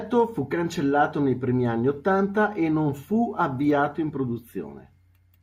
fu cancellato nei primi anni ottanta e non fu avviato in produzione.